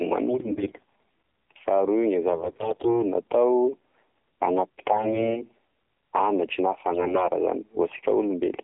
maha olombelo faharoy gne zavakanto natao anampitany anatry na fananara zany ho asika olombelo.